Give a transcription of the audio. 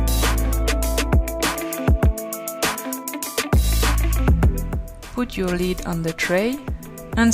Put your lid on the tray and